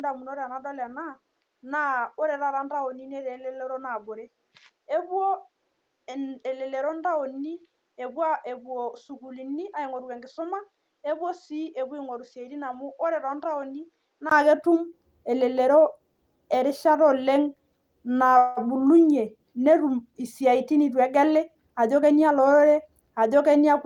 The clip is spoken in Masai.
indamunot tenadol ena naa ore taata intaoni netaa elelero naabore epuo en elelero intaoni epuo epuo isukulini aing'oru enkisuma epuo sii epuo aing'oru isiaitin amu ore tontaoni naa ketum elelero erishata oleng nabulunyie netum isiaitin itu egeli ajo kenialo orere ajo keniakua